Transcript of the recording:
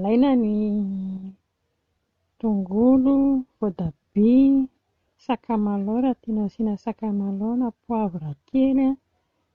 alaina ny tongolo, ny voatabia, sakamalaho rahatianao asiana sakamalaho na poavra kely a,